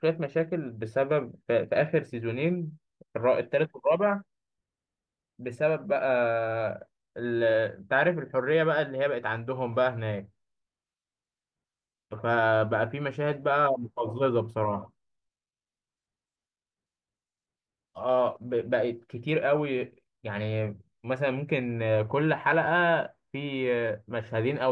شوية مشاكل بسبب في في آخر سيزونين الر- التالت والرابع بسبب بقى ال- انت عارف الحرية بقى اللي هي بقت عندهم بقى هناك فبقى في مشاهد بقى مقززة بصراحة اه ب- بقت كتير قوي يعني مثلا ممكن كل حلقة في مشهدين او